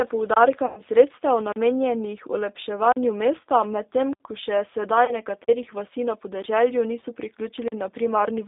poudarka sredstev, namenjenih olepševanju mesta, medtem ko še sedaj nekaterih vasi na podeželju niso priključili na primarni